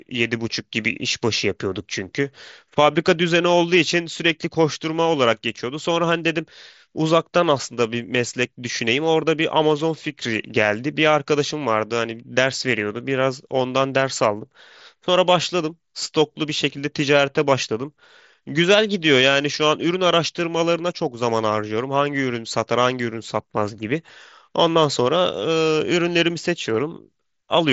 yedi buçuk gibi işbaşı yapıyorduk çünkü. Fabrika düzeni olduğu için sürekli koşturma olarak geçiyordu. Sonra hani dedim uzaktan aslında bir meslek düşüneyim. Orada bir Amazon fikri geldi. Bir arkadaşım vardı hani ders veriyordu. Biraz ondan ders aldım. Sonra başladım. Stoklu bir şekilde ticarete başladım. Güzel gidiyor yani şu an ürün araştırmalarına çok zaman harcıyorum. Hangi ürün satar, hangi ürün satmaz gibi. Ondan sonra e, ürünlerimi seçiyorum,